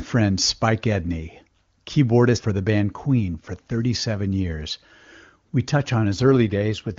friend Spike Edney, keyboardist for the band Queen for 37 years. We touch on his early days with